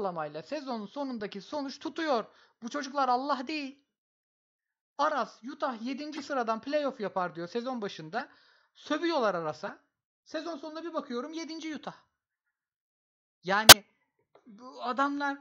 sıralamayla sezonun sonundaki sonuç tutuyor. Bu çocuklar Allah değil. Aras Utah 7. sıradan playoff yapar diyor sezon başında. Sövüyorlar Aras'a. Sezon sonunda bir bakıyorum 7. Utah. Yani bu adamlar